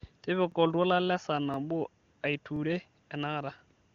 tipika oltuala lesaa nabo aiture enakata